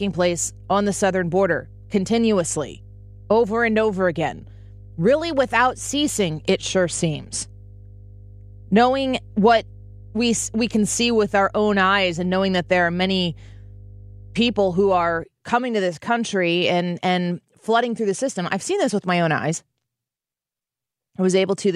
place on the southern border continuously, over and over again, really without ceasing, it sure seems. Knowing what we, we can see with our own eyes and knowing that there are many people who are coming to this country and, and flooding through the system. I've seen this with my own eyes was able to